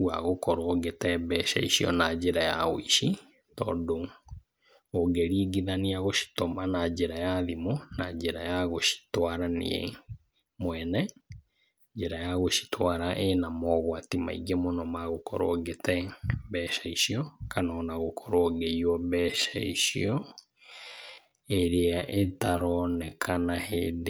wa gũkorwo ngĩte mbeca icio na njĩra ya wũici, tondũ ũngĩringithania gũcitũma na njĩra ya thimũ na njĩra ya gũcitwara niĩ mwene, njĩra ya gũcitwara ĩna mogwati maingĩ mũno ma gũkorwo ngĩte mbeca icio kana ona gũkorwo ngĩiywo mbeca icio, ĩrĩa ĩtaronekana hĩndĩ